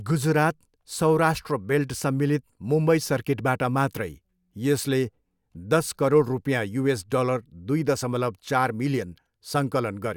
Gujarat, Saurashtra belt सम्मिलित मुम्बई सर्किटबाट मात्रै यसले दस करोड रुपियाँ, युएस डलर दुई दसमलव चार मिलियन, सङ्कलन गर्यो।